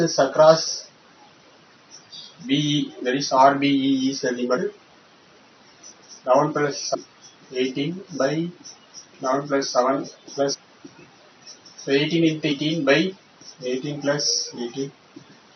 across BE that is RBE is eliminated round plus 7 18 by round plus 7 plus so 18 into 18 by 18 plus 18